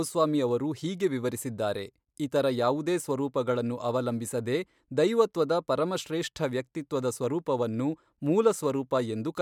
ಗೋಸ್ವಾಮಿ ಅವರು ಹೀಗೆ ವಿವರಿಸಿದ್ದಾರೆ ಇತರ ಯಾವುದೇ ಸ್ವರೂಪಗಳನ್ನು ಅವಲಂಬಿಸದೇ ದೈವತ್ವದ ಪರಮಶ್ರೇಷ್ಠ ವ್ಯಕ್ತಿತ್ವದ ಸ್ವರೂಪವನ್ನು ಮೂಲ ಸ್ವರೂಪಎಂದು